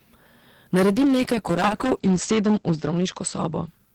Naredim nekaj korakov in sedem v zdravniško sobo.